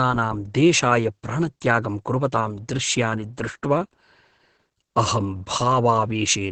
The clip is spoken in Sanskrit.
देशाय प्राणत्यागं कुर्वतां दृश्यानि दृष्ट्वा अहं भावावेशेन